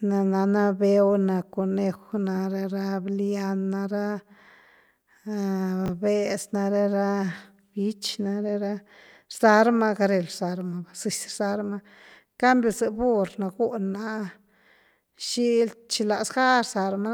ni nana bew na, conej’w nare, ra blian nare ra, ra béez nare ra bich nare rrza rama gareld rza rama, zëzy rza rama en cambio za burr, za gun na, xily chiláz garza rama, no